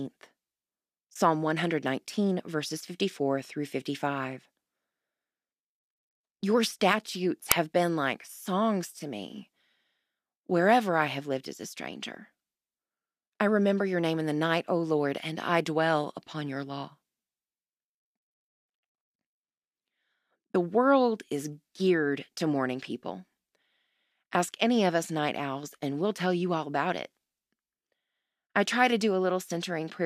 Psalm 119, verses 54 through 55. Your statutes have been like songs to me wherever I have lived as a stranger. I remember your name in the night, O Lord, and I dwell upon your law. The world is geared to morning people. Ask any of us night owls, and we'll tell you all about it. I try to do a little centering prayer